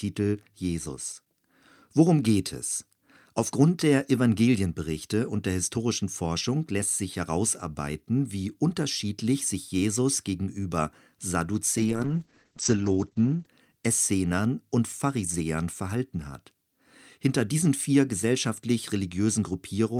Titel Jesus. Worum geht es? Aufgrund der Evangelienberichte und der historischen Forschung lässt sich herausarbeiten, wie unterschiedlich sich Jesus gegenüber Sadduzäern, Zeloten, Essenern und Pharisäern verhalten hat. Hinter diesen vier gesellschaftlich-religiösen Gruppierungen